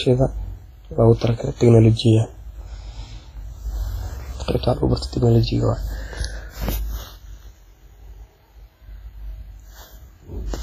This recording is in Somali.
barashaada loga talagale tiknologiyaada qebka logu talagale tiknologiyaada wate.